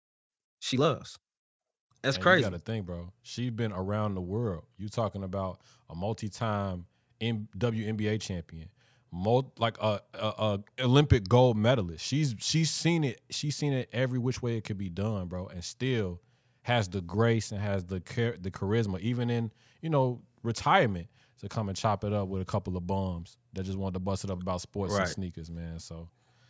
she loves. That's and crazy. You got to think, bro. She's been around the world. You talking about a multi-time M- WNBA champion, like a, a, a, Olympic gold medalist. She's she's seen it. She's seen it every which way it could be done, bro. And still has the grace and has the char- the charisma, even in you know retirement, to come and chop it up with a couple of bums that just wanted to bust it up about sports right. and sneakers, man. So